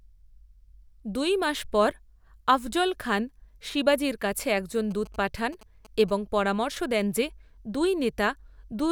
দুই মাস পর আফজল খান শিবাজীর কাছে একজন দূত পাঠান এবং পরামর্শ দেন যে দুই নেতা